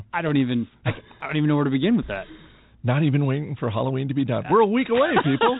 I, I don't even I, I, don't even know where to begin with that. Not even waiting for Halloween to be done. We're a week away, people.